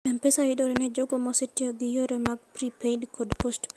M-Pesa yudore ne jogo ma osetiyo gi yore mag prepaid kod postpaid.